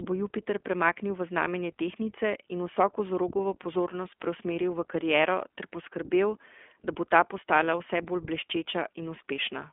bo Jupiter premaknil v znamenje tehtnice in vso kozorogovo pozornost preusmeril v kariero ter poskrbel, da bo ta postala vse bolj bleščeča in uspešna.